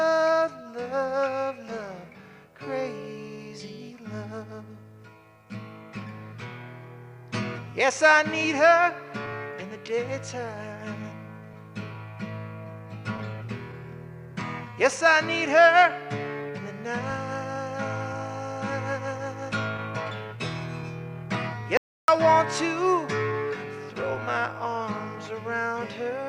Yes, I need her in the daytime. Yes, I need her in the night. Yes, want to throw my arms around her